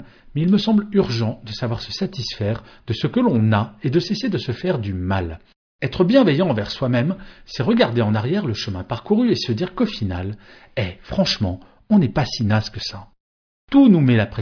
mais il me semble urgent de savoir se satisfaire de ce que l'on a et de cesser de se faire du mal. Être bienveillant envers soi-même, c'est regarder en arrière le chemin parcouru et se dire qu'au final, eh, franchement, on n'est pas si naze que ça. Tout nous met la